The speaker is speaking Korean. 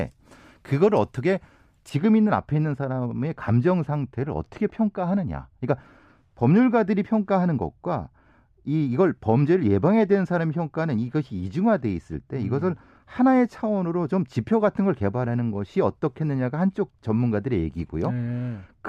그걸 어떻게 지금 있는 앞에 있는 사람의 감정 상태를 어떻게 평가하느냐. 그러니까 법률가들이 평가하는 것과 이 이걸 범죄를 예방해야 되는 사람의 평가는 이것이 이중화돼 있을 때 이것을 음. 하나의 차원으로 좀 지표 같은 걸 개발하는 것이 어떻겠느냐가 한쪽 전문가들의 얘기고요. 네.